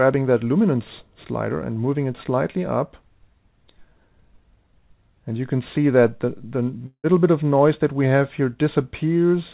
grabbing that luminance slider and moving it slightly up. And you can see that the, the, little bit of noise that we have here disappears,